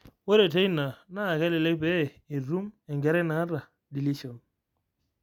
ore teina, naa kelelek pee itum Enkerai naata deletion.